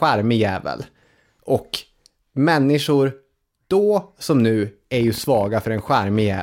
charmig jävel. Och människor, då som nu, är ju svaga för en charmig